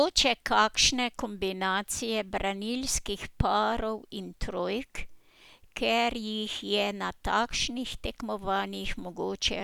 kakšne kombinacije branilskih parov in trojk, ker jih je na takšnih tekmovanjih mogoče